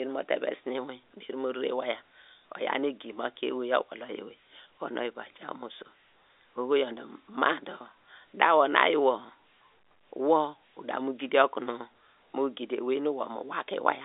mo teve sine inwin, oderi mo rere iwaya, oyaw egi mo ke owey, owolo ewey von oyi va jaa oho yor ma dor da wor nu ayi wor, wor da mu gidi okunu mu gidi ewey nu wor mu wa ke iwaya